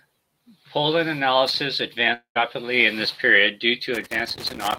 Pollen analysis advanced rapidly in this period due to advances in optics